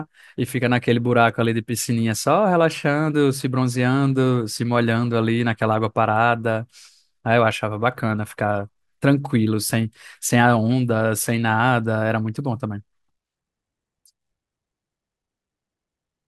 e fica naquele buraco ali de piscininha só relaxando, se bronzeando, se molhando ali naquela água parada. Aí eu achava bacana ficar tranquilo, sem sem a onda, sem nada, era muito bom também.